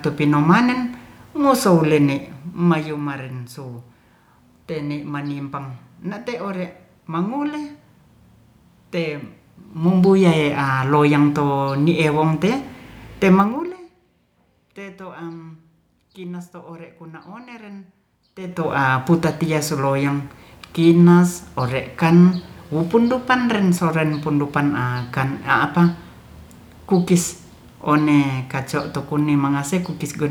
tu pinomanen musu lene mayuma maren so tene manyimpang nate ore mamule te mumbuyei a loyang to nie wong te te mangule teto ang kinas to ore kona oneren teto a putatias loyang kinas ore kan wopun ren soren soren pundupan apa kukis one kaco tu kune mangase kukis